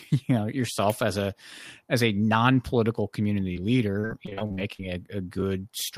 you know, yourself as a as a non-political community leader, you know, making a, a good,